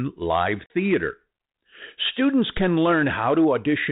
live theater. Students can learn how to audition